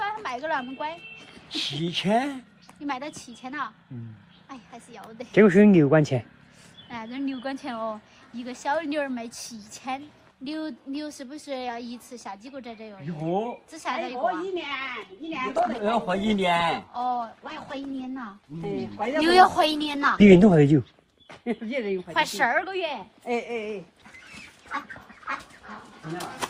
把它卖给了那么乖。七千。你卖到七千了？嗯。哎，还是要得。这个是牛管钱。哎，这牛管钱哦，一个小女儿卖七千。牛牛是不是要一次下几个崽崽哟？哟，只下了一个。一年，一年多的。要怀一年。哦，我还怀一年呐。哎，又要怀一年呐。比孕都怀久。你自己在怀。怀十二个月。哎哎哎。